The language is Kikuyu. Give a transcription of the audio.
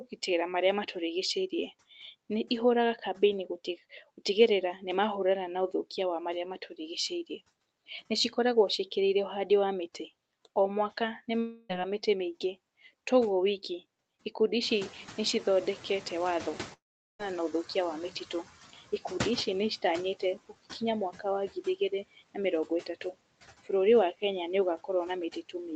kũgitĩra marĩa matũrigicĩirie, nĩ ihũraga kambĩini gũtigĩrĩra nĩ mahũrana na ũthũkia wa marĩa matũrigicĩirie, nĩ cikoragwo ciĩkĩrĩire ũhandi wa mĩtĩ, o mwaka nĩ mahandaga mĩtĩ mĩingĩ, to ũguo wiki, ikundi ici nĩ cithondekete watho na ũthũkia wa mĩtitũ, ikundi ici nĩ citanyĩte gũgĩkinya mwaka wa ngiri igĩrĩ na mĩrongo ĩtatũ, bũrũri wa Kenya nĩ ũgakorwo na mĩtitũ